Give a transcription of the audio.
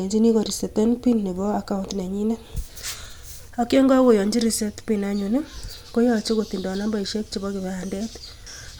olenyiini kowal pin nebo account nenyinet, ak yon kakoyonchii reset pin anyun, koyoche kotindoi nambaisiek chebo kipandet.